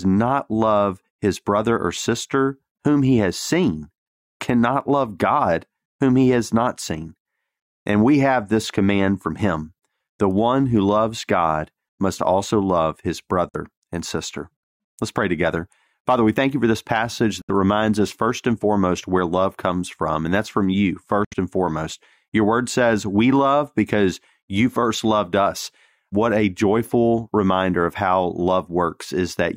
not love his brother or sister whom he has seen cannot love God whom he has not seen. And we have this command from him the one who loves God must also love his brother and sister. Let's pray together. Father, we thank you for this passage that reminds us first and foremost where love comes from, and that's from you, first and foremost. Your word says, We love because you first loved us. What a joyful reminder of how love works is that